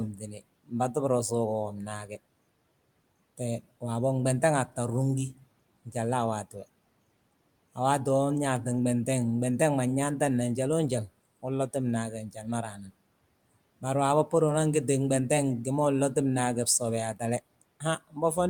súmtini, mbatu birosu go bnaage, we waabo gmentn ŋaatta ruŋ gí njala a waati we. A waati we unyaaŧi gmenten, gmenten ma nyaantadna, njaloo njal, unloti bnaage njali ma raa nan. Bari waabo bbúru unan giti gmenten gi ma unloti bnaage bsobiyaatale, han mbo fondi